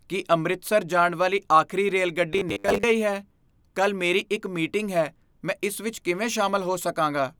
ਕੀ ਅੰਮ੍ਰਿਤਸਰ ਜਾਣ ਵਾਲੀ ਆਖਰੀ ਰੇਲਗੱਡੀ ਨਿਕਲ਼ ਗਈ ਹੈ? ਕੱਲ੍ਹ ਮੇਰੀ ਇੱਕ ਮੀਟਿੰਗ ਹੈ, ਮੈਂ ਇਸ ਵਿੱਚ ਕਿਵੇਂ ਸ਼ਾਮਲ ਹੋ ਸਕਾਂਗਾ?